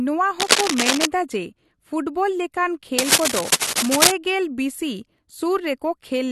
ᱱᱚᱣᱟ ᱦᱚᱸ ᱠᱚ ᱢᱮᱱ ᱮᱫᱟ ᱡᱮ ᱯᱷᱩᱴᱵᱚᱞ ᱞᱮᱠᱟᱱ ᱠᱷᱮᱞ ᱠᱚᱫᱚ ᱢᱚᱬᱮ ᱜᱮᱞ ᱵᱤᱥᱤ ᱥᱩᱨ ᱨᱮᱠᱚ ᱠᱷᱮᱞ